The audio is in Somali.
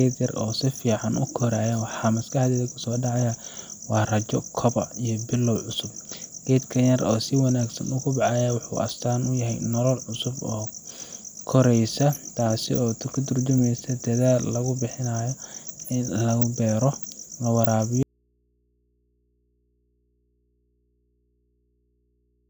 geed yar oo si fiican u koraya, waxaa maskaxdayda ku soo dhacaya rajo, koboc, iyo bilow cusub. Geedkan yar ee si wanaagsan u kobcaya wuxuu astaan u yahay nolol cusub oo koraysa, taasoo ka tarjumaysa dadaal lagu bixiyay in la beero, la waraabiyo, bey’ada